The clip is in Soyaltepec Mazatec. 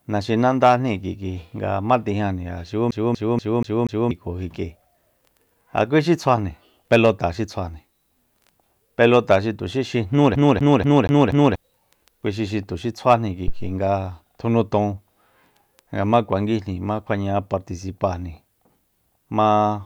naxinandajni ki k'i nga jma tijñajni ja xuku mexico ki k'i ja kui xi tsjuajni pelota xi tsjuajni pelota xi tuxí xi jnúre kui xi- xi tuxi tsjuajni k'i k'i nga nuton jma kuanguijni jma kjua ña'a participáajni jma